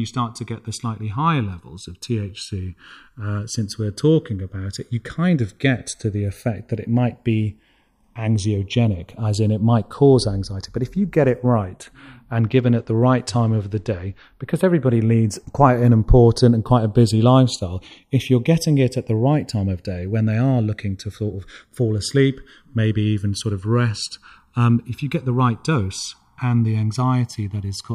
you start to get the slightly higher levels of THC, uh, since we're talking about it, you kind of get to the effect that it might be anxiogenic, as in it might cause anxiety. But if you get it right and given at the right time of the day, because everybody leads quite an important and quite a busy lifestyle, if you're getting it at the right time of day when they are looking to sort of fall asleep, maybe even sort of rest, um, if you get the right dose, and the anxiety that is sort